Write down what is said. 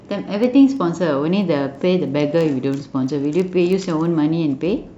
everything sponsored only the pay the beggar we don't sponsor will you pay use your own money and pay